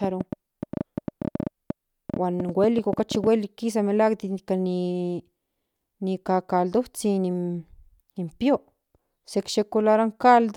huan huelik kachi kisa melahuak ni cacaldozhin in pio se ye colarua in caldo